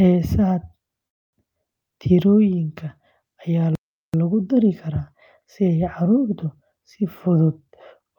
heesaha tirooyinka ayaa lagu dari karaa si ay carruurtu si fudud